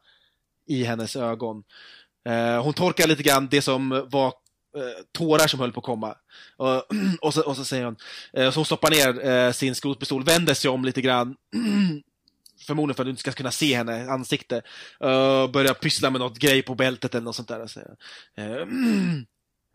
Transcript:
i hennes ögon. Eh, hon tolkar lite grann det som var eh, tårar som höll på att komma. Och, och, så, och så, säger hon, eh, så hon stoppar ner eh, sin skrotpistol, vänder sig om lite grann förmodligen för att du inte ska kunna se henne ansikte. Uh, Börjar pyssla med något grej på bältet eller något sånt där. Så, uh,